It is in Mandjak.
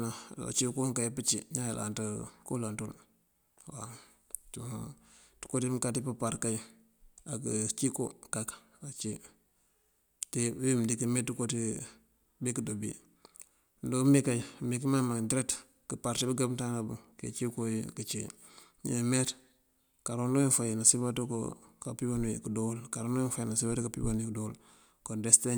nan aci koo unkee pëncí ñaan yëlanţ kooloŋ ţël waw. Ţënko ţí mënká ţí pëmpar kay ací koo kak ací tee wí dí këmee bí këndoo bí. Mëndoo mee kay bink maŋ këmaŋ direkët keempar ţí bëgá bëmënţandana bun këncí koowí këncí wí me meeţ. Kar unú ufey nasiyam baţí kapibanu koowí këndoo wul, karo unú unfee nasiyam baţí kapibanu koowí këndoo wul. Kon desëteŋ